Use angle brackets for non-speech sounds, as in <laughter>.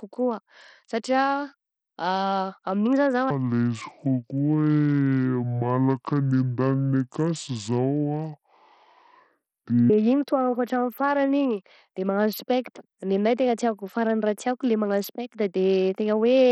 kokoa satria <hesitation> amin'igny zany zaho à l'aise kokoa hoe malaka ny andaniny akasy izaho ah de igny no tohanako hatramin'ny farany igny, de magnano specte, nenahy tegna tiako faran'ny raha tiako le magnano specte de tegna hoe